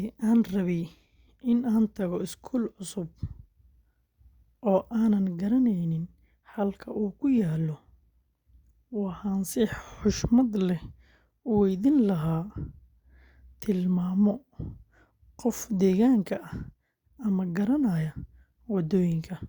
aan rabay in aan tago iskuul cusub oo aanan garanayn halka uu ku yaallo, waxaan si xushmad leh u weydiin lahaa tilmaamo qof deegaanka ah oo garanaya waddooyinka,